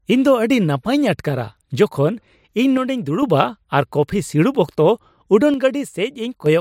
ᱤᱧ ᱫᱚ ᱟᱹᱰᱤ ᱱᱟᱯᱟᱭᱤᱧ ᱟᱴᱠᱟᱨᱼᱟ ᱡᱚᱠᱷᱚᱱ ᱤᱧ ᱱᱚᱸᱰᱮᱧ ᱫᱩᱲᱩᱵᱼᱟ ᱟᱨ ᱠᱚᱯᱷᱤ ᱥᱤᱲᱩᱵ ᱚᱠᱛᱚ ᱩᱰᱟᱹᱱ ᱜᱟᱹᱰᱤ ᱥᱮᱡᱽᱤᱧ ᱠᱚᱭᱚᱜ